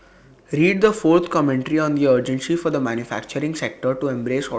read the fourth commentary on the urgency for the manufacturing sector to embrace